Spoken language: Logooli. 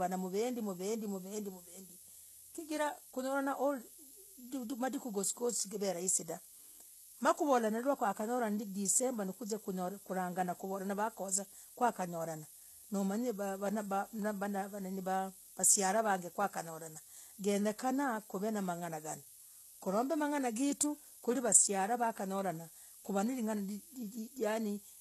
uvendii uvendii uvendii chigirah kunyolanah holy madikuu gosii gosii kuvaa rahisii dah nakuvolah ndiii madikuu ya disembaah no kuzia kulaganah na vakozah kwakayolah na umanye wasiialah vag kwakanyolanah genyekana kuv namang'ana ganoo kuv kuromb mang'ana geetu vasialah nawanyoonaha kuv yani